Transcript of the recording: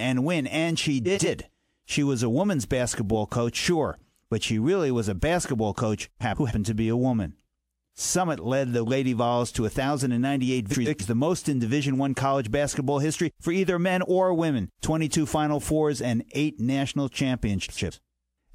and win, and she did. She was a woman's basketball coach, sure, but she really was a basketball coach who happened to be a woman. Summitt led the Lady Vols to 1,098 victories, the most in Division I college basketball history for either men or women, 22 Final Fours, and eight national championships.